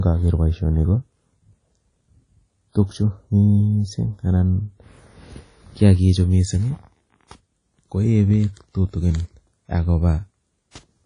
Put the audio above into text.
ndoker boishoni ko tukchu missing anan kiyakik chuu missing kii ko yee beek tukukin ak koba